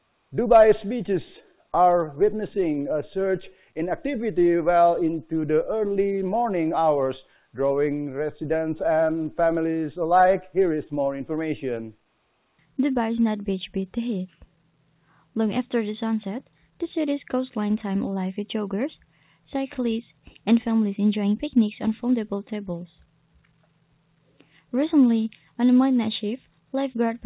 Dubai's beaches are witnessing a surge in activity well into the early morning hours, drawing residents and families alike. Here is more information. Dubai's not beach beat the heat. Long after the sunset, the city's coastline time alive with joggers, cyclists, and families enjoying picnics on foldable tables. Recently, on a midnight shift, lifeguard